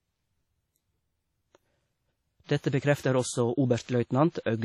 Dette bekrefter også oberstløytnant